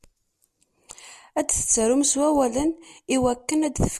Ad tetturarem s wawalen i wakken ad tefkem